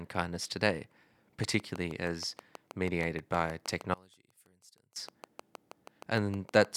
kindness today, particularly as mediated by technology, for instance. And that